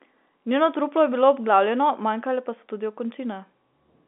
Njeno truplo je bilo obglavljeno, manjkale pa so tudi okončine.